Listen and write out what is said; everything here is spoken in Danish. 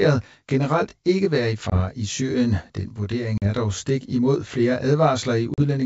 generelt ikke være i fare i Syrien. Den vurdering er dog stik imod flere advarsler i